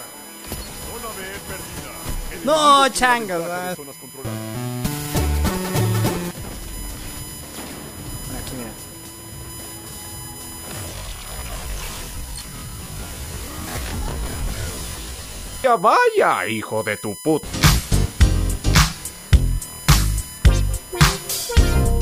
No, changas, Ya vaya, hijo de tu puta.